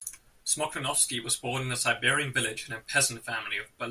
Smoktunovsky was born in a Siberian village in a peasant family of